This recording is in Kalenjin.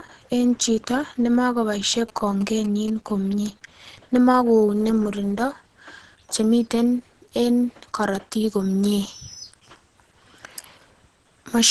en chito nemokoboishe kongenyiin komyee nemagounee murindo chemiten en korotik komyee,